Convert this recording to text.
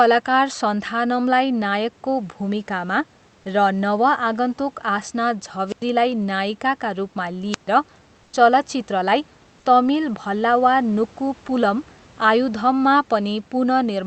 कलाकार सन्थानमलाई नायकको भूमिकामा र नवआगन्तुक आस्ना झवेरीलाई नायिकाका रूपमा लिएर चलचित्रलाई तमिल भल्लावानुक्कू पुलम आयुधममा पनि पुनःनिर्माण